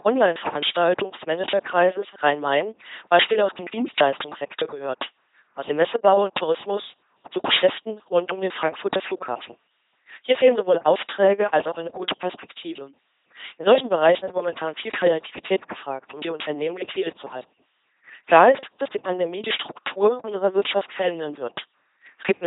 Online-Veranstaltung des Managerkreises Rhein-Main Beispiele aus dem Dienstleistungssektor gehört, aus dem Messebau und Tourismus und zu Geschäften rund um den Frankfurter Flughafen. Hier fehlen sowohl Aufträge als auch eine gute Perspektive. In solchen Bereichen ist momentan viel Kreativität gefragt, um die Unternehmen liquide zu halten. Klar ist, dass die Pandemie die Struktur unserer Wirtschaft verändern wird. Es gibt nur